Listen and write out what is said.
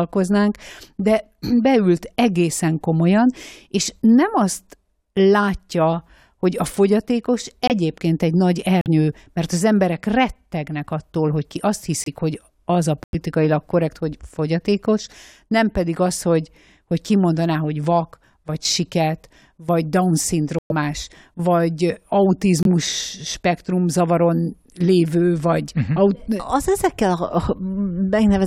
foglalkoznánk, de beült egészen komolyan, és nem azt látja hogy a fogyatékos egyébként egy nagy ernyő, mert az emberek rettegnek attól, hogy ki azt hiszik, hogy az a politikailag korrekt, hogy fogyatékos, nem pedig az, hogy, hogy kimondaná, hogy vak, vagy siket, vagy Down-szindrómás, vagy autizmus spektrum zavaron lévő, vagy... Uh-huh. Aut- az ezekkel a